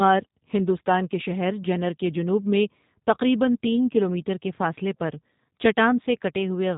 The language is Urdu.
غار ہندوستان کے شہر جنر کے جنوب میں تقریباً تین کلومیٹر کے فاصلے پر چٹان سے کٹے ہوئے